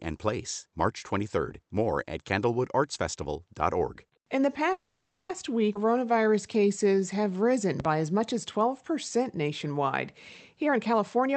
and place. March 23rd. More at candlewoodartsfestival.org. In the past week, coronavirus cases have risen by as much as 12% nationwide. Here in California,